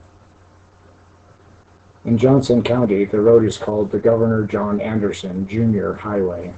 In Johnson County, the road is called the Governor John Anderson, Junior Highway.